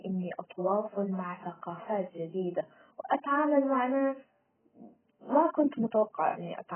إني أتواصل مع ثقافات جديدة, وأتعامل مع ناس ما كنت متوقع إني